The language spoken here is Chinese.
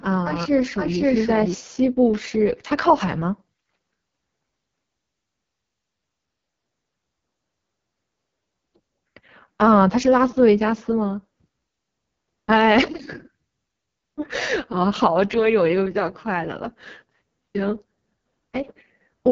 啊，那它是属于是在西部是，它靠海吗？啊，它是拉斯维加斯吗？哎，啊，好，终于有一个比较快的了。哎，